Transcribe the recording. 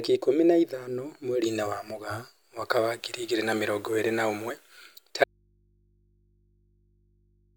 ikũmi na ithano mweri-inĩ wa Mũgaa mwaka wa ngiri igĩrĩ na mĩrongo ĩrĩ na ũmwe,